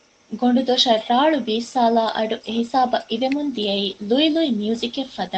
ގޮނޑުދޮށަށް ރާޅު ބީއްސާލާ އަޑު އެ ހިސާބަށް އިވެމުން ދިއައީ ލުއި ލުއި މިޔުޒިކެއް ފަދައިން